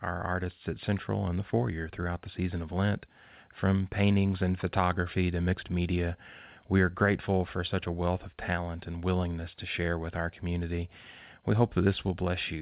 our artists at Central and the Foyer throughout the season of Lent, from paintings and photography to mixed media. We are grateful for such a wealth of talent and willingness to share with our community. We hope that this will bless you